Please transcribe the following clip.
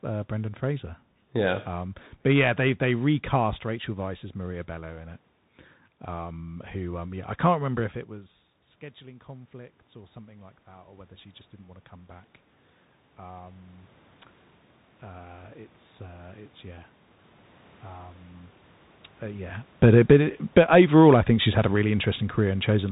uh, Brendan Fraser. Yeah. Um, but yeah, they they recast Rachel Weisz as Maria Bello in it. Um, who um, yeah, I can't remember if it was scheduling conflicts or something like that, or whether she just didn't want to come back. Um, uh, it's uh, it's yeah. Um, uh, yeah, but it, but it, but overall, I think she's had a really interesting career and chosen